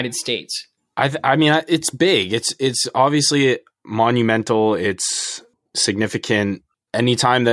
States? I, I mean, it's big. It's it's obviously monumental. It's significant. Anytime